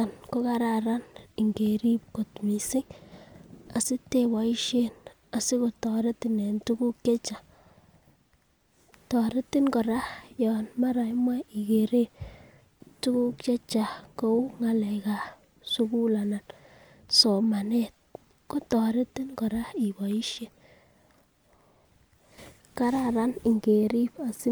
ko kararan ingerib kot mising asiteiboishen, asikotoretin en tuguk che chang. Toretin kora yon mara imoche igeren tuguk che chang kou ng'alekab sugul anan somanet. Kotoretin kora iboishen kararan ingerib